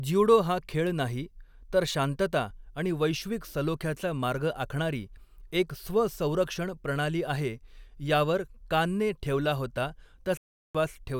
judo हा खेळ नाही, तर शांतता आणि वैश्विक सलोख्याचा मार्ग आखणारी एक स्व संरक्षण प्रणाली आहे यावर, कानने ठेवला होता, तसा विश्वास